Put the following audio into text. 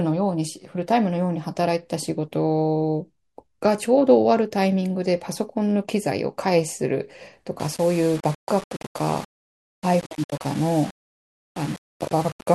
のようにし、フルタイムのように働いてた仕事がちょうど終わるタイミングでパソコンの機材を返するとか、そういうバックアップとか iPhone とかのあの、ババック